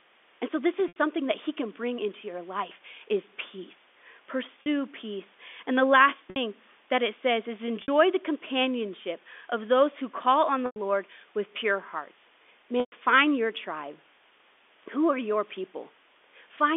And so this is something that he can bring into your life is peace. Pursue peace. And the last thing that it says is enjoy the companionship of those who call on the Lord with pure hearts. Man, find your tribe. Who are your people? Find